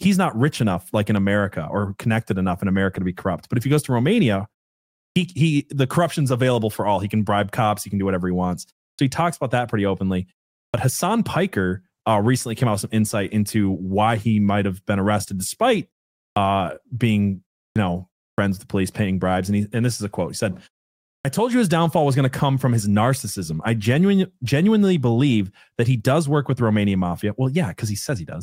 he's not rich enough like in America or connected enough in America to be corrupt. But if he goes to Romania, he he the corruption's available for all. He can bribe cops, he can do whatever he wants. So he talks about that pretty openly. But Hasan Piker uh, recently came out with some insight into why he might have been arrested despite uh, being, you know, friends with the police, paying bribes. And he and this is a quote. He said, I told you his downfall was going to come from his narcissism. I genuinely genuinely believe that he does work with Romanian mafia. Well, yeah, because he says he does.